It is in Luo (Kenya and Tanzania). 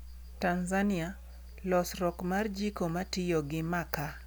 Tanzania: Losruok mar jiko matiyo gi makaa